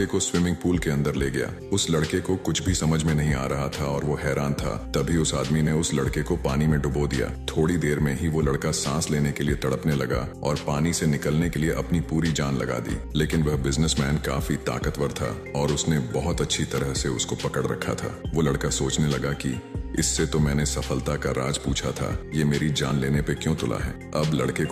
को swimming pool के अंदर ले गया उस लड़के को कुछ भी समझ में नहीं आ रहा था और वो हैरान था तभी उस आदमी ने उस लड़के को पानी में डुबो दिया थोड़ी देर में ही वो लड़का सांस लेने के लिए तड़पने लगा और पानी से निकलने के लिए अपनी पूरी जान लगा दी लेकिन वह बिजनेसमैन काफी ताकतवर था और और उसने बहुत अच्छी तरह से उसको पकड़ रखा था वो लड़का सोचने लगा कि इससे तो मैंने सफलता का राज पूछा था ये मेरी जान लेने पे क्यों तुला है अब लड़के